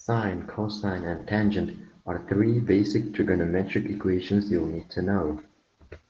Sine, cosine and tangent are three basic trigonometric equations you'll need to know.